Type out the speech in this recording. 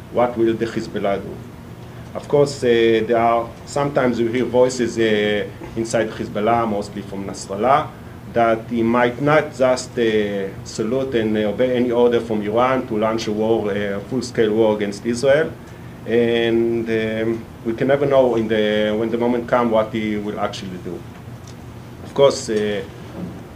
what will the Hezbollah do? Of course, uh, there are sometimes you hear voices uh, inside Hezbollah, mostly from Nasrallah, that he might not just uh, salute and obey any order from Iran to launch a war, a uh, full-scale war against Israel. And um, we can never know the, when the moment comes what he will actually do. Of course, uh,